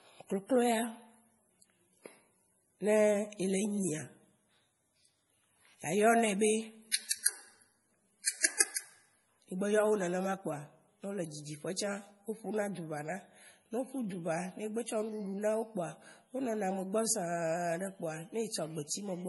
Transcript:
koklo ya, ne ele nyia, ayɔne be k- k- k, k- k- k- k, ne egbe yɔwó nenema kpoa, ne ole dzidziƒe tsã, wo ƒudzu vana. Ne wó fudzu va, ne egbe tsɔ nuɖuɖu nawó kpoa, wó nɔna amegbɔ zãa ɖe kpoa, ne etsɔ gbetsime